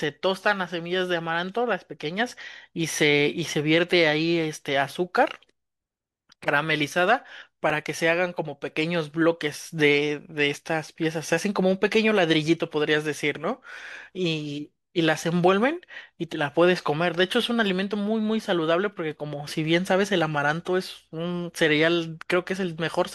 tostan las semillas de amaranto, las pequeñas, y se y se vierte ahí este azúcar caramelizada para que se hagan como pequeños bloques de, de estas piezas. Se hacen como un pequeño ladrillito, podrías decir, ¿no? Y, y las envuelven y te las puedes comer. De hecho, es un alimento muy, muy saludable porque como si bien sabes, el amaranto es un cereal, creo que es el mejor